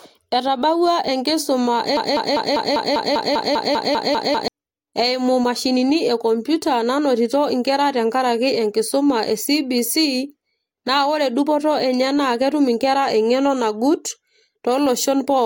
etabawua enkisuma e eimu imashinini e computer naanotito inkera tenkaraki enkisuma e CBC naa ore dupoto enye naa ketum inkera eng'eno nagut tooloshon